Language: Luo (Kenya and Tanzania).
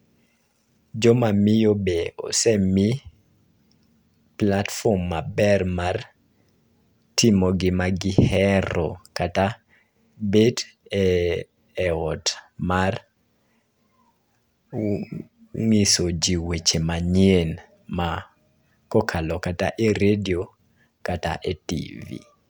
joma miyo be osemii platform maber mar timo gima gihero kata bet e ot mar ng'iso ji weche manyien ma kokalo kata e redio kata e TV